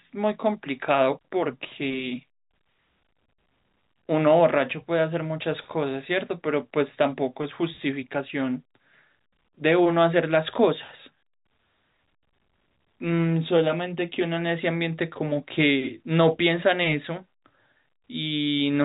muy complicado porque uno borracho puede hacer muchas cosas, ¿cierto? Pero pues tampoco es justificación de uno hacer las cosas. Mm, solamente que uno en ese ambiente como que no piensa en eso y no